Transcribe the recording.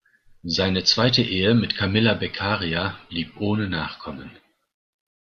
Seine zweite Ehe mit Camilla Beccaria blieb ohne Nachkommen.